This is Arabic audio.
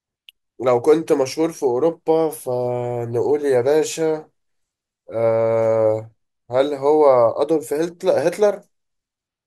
لو كنت مشهور في أوروبا فنقول يا باشا آه هل هو أدولف هتلر؟ هتلر؟